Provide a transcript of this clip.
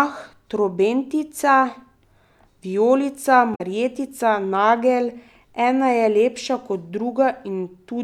trobentica, vijolica, marjetica, nagelj, ena je lepša kot druga, in